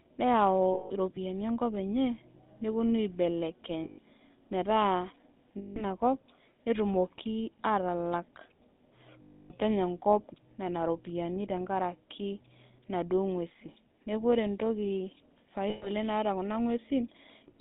aayau iropiyiani enkop enye, nepuonu aibelekeny metaa na kop netumoki aatalak, loopeny enkop Nena ropiyiani tenkaraki inaduoo ng'uesin. neeku ore faida oleng naata Kuna nguesin